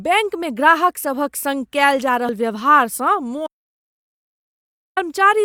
बैंकमे ग्राहक सभक सङ्ग कयल जा रहल व्यवहारसँ मन कर्मचारीसब